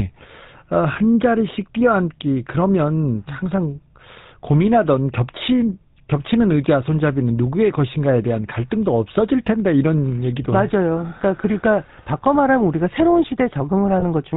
어, 한 자리씩 뛰어앉기 그러면 항상 고민하던 겹친 겹치는 의자 손잡이는 누구의 것인가에 대한 갈등도 없어질 텐데 이런 얘기도 맞아요. 그러니까 그러니까 바꿔 말하면 우리가 새로운 시대에 적응을 하는 것 중에